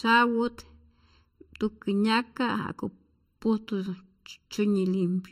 syaput, tukä nyaka ja'ku pujtu syunyi